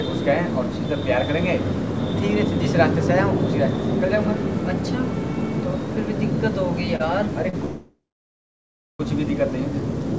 घुस गए और सीधे प्यार करेंगे ठीक है जिस रास्ते से आया हूँ उसी रास्ते से निकल जाऊँगा अच्छा तो फिर भी दिक्कत होगी यार अरे कुछ भी दिक्कत नहीं होती